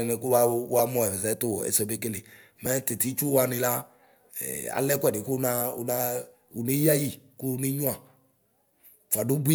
mɛkuɛ mɛkuɛ wuamu tu sɛ bekele. Mɛ tititsuwani la alɛ kuɛdi Ku una una une yɣyi Ku une nyuia fuadubui